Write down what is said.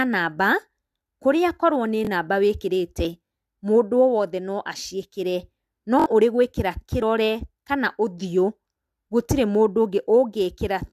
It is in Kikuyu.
namba kũrĩa korwo nĩ namba wĩkĩrĩte mũndu o wothe no acikĩre no urĩgwĩkĩra kĩrore kana ũthiũ gũtirĩ mũndũ ũngĩ ũngikĩra